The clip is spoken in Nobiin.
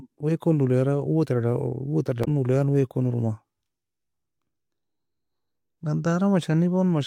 waekon nolo ra owo tereda, owo tery noloa waekon orma. نظارة masha nie gon masha